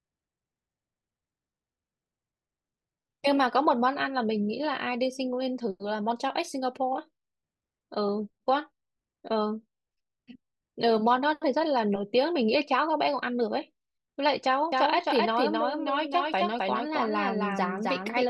nhưng mà có một món ăn là mình nghĩ là ai đi sinh cũng nên thử là món cháo ếch Singapore á ừ quá Ờ, Ừ, món đó thì rất là nổi tiếng mình nghĩ cháu các bé cũng ăn được ấy với lại cháu cho ếch thì nói mu- nói chắc phải nói quán là làm giảm vị cay lại